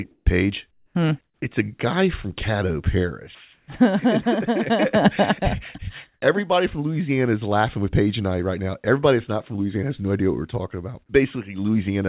Paige. Hmm it's a guy from Caddo Parish. Everybody from Louisiana is laughing with Paige and I right now. Everybody that's not from Louisiana has no idea what we're talking about. Basically, Louisiana,